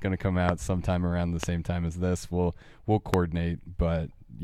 going to come out sometime around the same time as this. We'll we'll coordinate, but